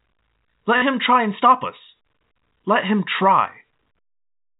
Let him try and stop us. Let him try.